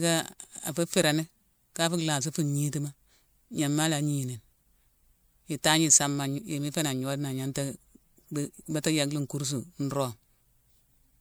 mbhiické-a-afu férani ka fu lhasi fu ngnitima, gnam ma ala gnini. Itangn isamma-i-yéma iféni agnode agnanta dhi bata yek la nkursu, nrome,